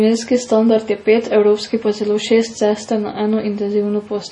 Slovenski standard je pet, evropski pa celo šest sester na eno intenzivno